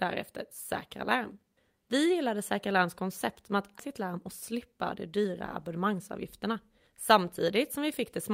därefter Säkra Larm. Vi gillade Säkra Larms koncept med att sitt larm och slippa de dyra abonnemangsavgifterna samtidigt som vi fick det